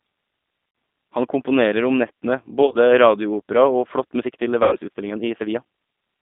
Han komponerer om nettene - både radioopera og flott musikk til verdensutstillingen i Sevilla.